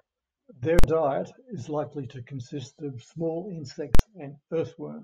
Their diet is likely to consist of small insects and earthworms.